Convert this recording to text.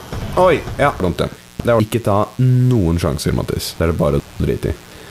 Oi. Ja, det var dumt, det. Ikke ta noen sjanser, Mattis. Det er det bare å drite i.